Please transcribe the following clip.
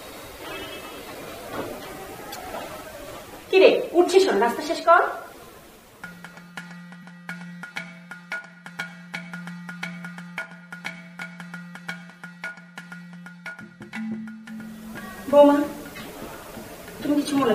কিরে উঠছিস রাস্তা শেষ কর বৌমা তুমি কিছু মনে